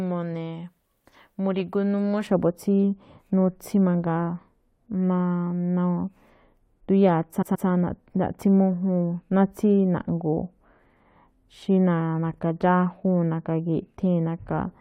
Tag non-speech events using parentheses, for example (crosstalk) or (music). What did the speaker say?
mone̱. Muri̱gu n (hesitation) úú xa̱bo̱ tsí, nutsín mangaa, (hesitation) nduyáa̱ gaꞌtsín mújúun, náá tsí na̱ꞌngo̱o̱. Xí na̱ka̱ dxájúu̱n, na̱ka̱ ge̱ꞌthii̱n, na̱ka̱